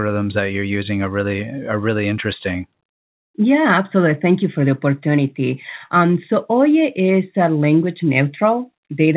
algorithms that you're using are really are really interesting. Yeah, absolutely. Thank you for the opportunity. Um, so Oye is a language neutral data